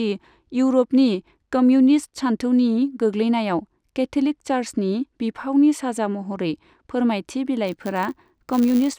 दि इउरपनि कमिउनिस्त सानथौनि गोग्लैनायाव कैथलिक चार्चनि बिफावनि साजा महरै फोरमायथि बिलायफोरा कमिउनिस्तफोरजों